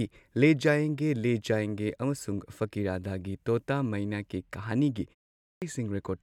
ꯂꯦ ꯖꯥꯌꯦꯡꯒꯦ ꯂꯦ ꯖꯥꯌꯦꯡꯒꯦ ꯑꯃꯁꯨꯡ ꯐꯀꯤꯔꯥꯗꯒꯤ ꯇꯣꯇꯥ ꯃꯥꯏꯅꯥ ꯀꯤ ꯀꯍꯥꯅꯤ ꯒꯤ ꯏꯁꯩꯁꯤꯡ ꯔꯦꯀꯣꯔꯗ